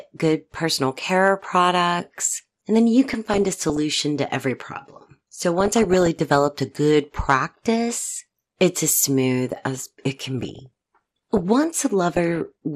good personal care products and then you can find a solution to every problem. So once I really developed a good practice, it's as smooth as it can be. Once a lover